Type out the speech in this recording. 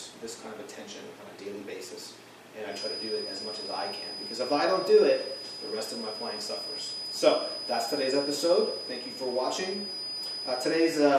this kind of attention on a daily basis. And I try to do it as much as I can, because if I don't do it, the rest of my playing suffers. So that's today's episode. Thank you for watching. Uh, today's